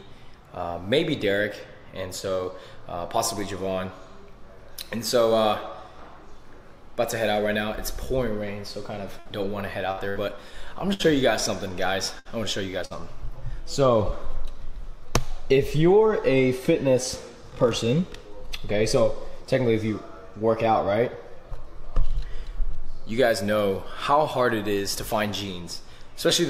uh, maybe Derek, and so uh, possibly Javon. And so uh, about to head out right now. It's pouring rain, so kind of don't want to head out there, but I'm gonna show you guys something, guys. I wanna show you guys something. So, if you're a fitness person, okay, so technically if you work out, right? You guys know how hard it is to find jeans, especially